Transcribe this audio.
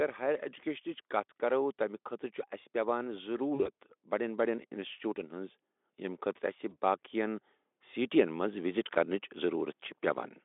higher ایجوٗکیشنٕچ کتھ کرو تمہِ خأطرٕ چھ اَسہِ پٮ۪وان ضروٗرت بڈٮ۪ن بڈٮ۪ن اِنسچوٗٹن ہنٛٔز ییٚمہِ خأطرٕ اَسہِ باقین سِٹین منٛز وِزِٹ کرنٕچ ضروٗرَت چھ پٮ۪وان